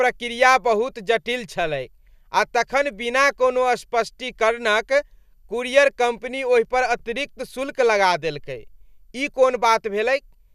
प्रक्रिया बहुत जटिल छलैक, आ तखन बिना कोनो स्पष्टीकरणक कूरियर कंपनी ओहिपर अतिरिक्त शुल्क लगा देलकै, ई कोन बात भेलैक,